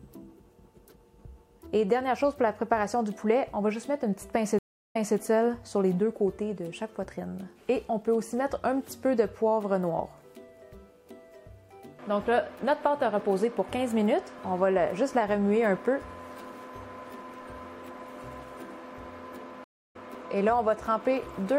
Et dernière chose pour la préparation du poulet, on va juste mettre une petite pincée de sel sur les deux côtés de chaque poitrine. Et on peut aussi mettre un petit peu de poivre noir. Donc là, notre pâte a reposé pour 15 minutes. On va juste la remuer un peu. Et là, on va tremper deux